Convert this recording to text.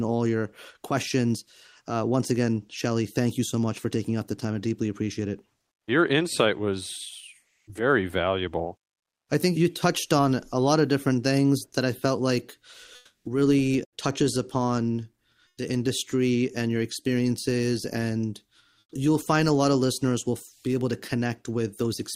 and all your questions. Uh, once again, Shelley, thank you so much for taking out the time. I deeply appreciate it. Your insight was very valuable. I think you touched on a lot of different things that I felt like really touches upon the industry and your experiences and you'll find a lot of listeners will be able to connect with those